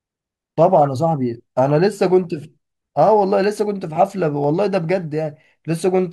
طبعا يا صاحبي انا لسه كنت في اه والله لسه كنت في حفله والله ده بجد يعني لسه كنت